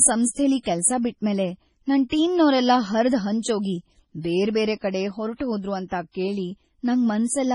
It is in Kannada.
ಸಂಸ್ಥೆಲಿ ಕೆಲ್ಸ ಬಿಟ್ಮೇಲೆ ನನ್ ಟೀಮ್ನೋರೆಲ್ಲ ಹರ್ದ್‌ಹಂಚೋಗಿ ಬೇರ್ಬೇರೆ ಕಡೆ ಹೊರ್ಟ್‌ಹೋದ್ರು ಅಂತ ಕೇಳಿ ನಂಗ್ ಮನ್ಸೆಲ್ಲ